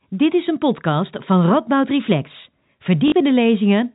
Dit is een podcast van Radboud Reflex. Verdiepende lezingen